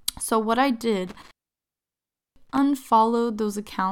So, what I did unfollowed those accounts